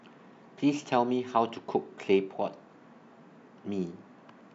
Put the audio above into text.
Please Tell Me How to Cook Clay Pot Mee